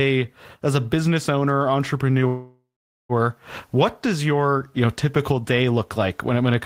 a as a business owner, entrepreneur, what does your, you know, typical day look like when it when it